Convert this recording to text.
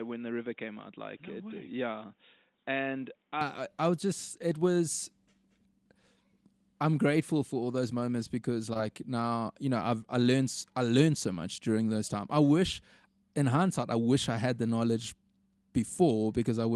when the river came out, like, no it, way. yeah. And I, I was just, it was, I'm grateful for all those moments because like now you know I've I learned I learned so much during those times. I wish, in hindsight, I wish I had the knowledge before because I would